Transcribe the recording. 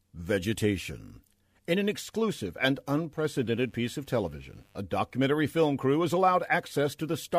vegetation. In an exclusive and unprecedented piece of television, a documentary film crew is allowed access to the